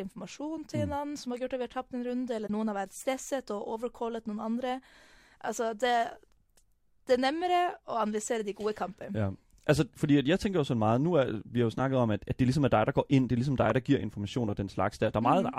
informasjon til mm. hverandre, mm. som har gjort at vi har tapt en runde, eller noen har vært stresset og overcallet noen andre. Altså, det, det er nemmere å analysere de gode kampene. Ja. Altså, fordi at jeg tænker jo sådan meget, nu er, vi har jo snakket om, at, at det ligesom er dig, der går ind, det er ligesom dig, der giver information og den slags der. Der er meget, mm. der